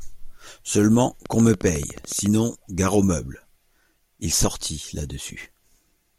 Seulement, qu'on me paye, sinon, gare aux meubles !… Il sortit, là-dessus.